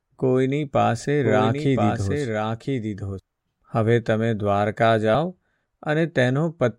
કોઈની પાસે રાખી દીધો છે હવે તમે દ્વારકા જાઓ અને તેનો પત્તો